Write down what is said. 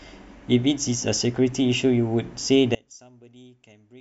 if it's is A security issue you would say that somebody can break